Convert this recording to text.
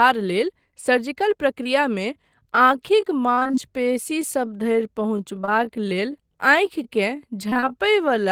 लेल सर्जिकल प्रक्रियामे आँखिक मांसपेशीसब धरि पहुँचबाक लेल आँखिकेँ झाँपय बला